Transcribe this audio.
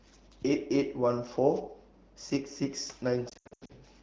eight eight one four six six nine seven